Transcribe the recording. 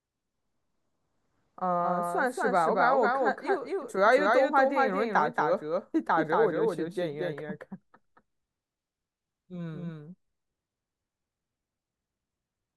呃，算是吧。我感觉我看，因为主要因为动画电影容易打折，一打折我就去电影院看。嗯，